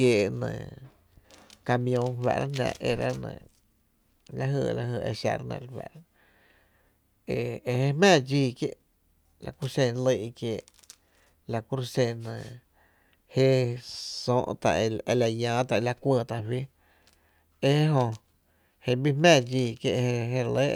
kiee’ nɇɇ kamiüü fáá’ráá’ jnáá’ e eráá’ lajy lajy e xa re nɇ re fá’ra e e je jmⱥⱥ dxíí kié’ la ku xen lýi’ la ku ro’ xen ‘nɇɇ jé söö’ tá’ la llää tá’ e la kuɇɇtá’ fí, e jé jö e bii jmⱥⱥ dxíí kié’ je re lɇ